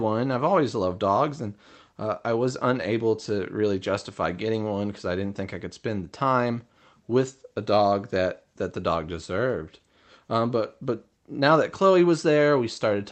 one. I've always loved dogs, and uh, I was unable to really justify getting one because I didn't think I could spend the time with a dog that that the dog deserved. Um, but but now that Chloe was there, we started